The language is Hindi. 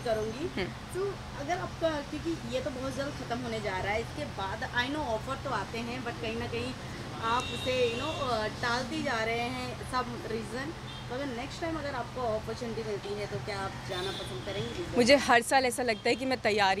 करूँगी हम्म। तो अगर आप क्योंकि ये तो बहुत जल्द ख़त्म होने जा रहा है इसके बाद आई नो ऑफर तो आते हैं बट कहीं ना कहीं आप उसे यू नो टालते जा रहे हैं सब रीज़न तो आपको अपॉर्चुनिटी मिलती है तो क्या आप जाना पसंद करेंगे मुझे हर साल ऐसा लगता है कि मैं तैयार